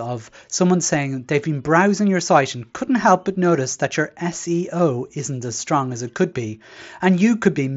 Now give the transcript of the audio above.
of someone saying they've been browsing your site and couldn't help but notice that your SEO isn't as strong as it could be, and you could be